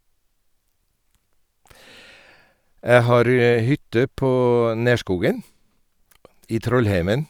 Jeg har hytte på Nerskogen i Trollheimen.